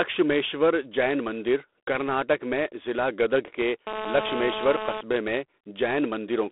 لکشمیشور جین مندر کرناٹک میں ضلع گدگ کے لکشمیشور قصبے میں جین مندروں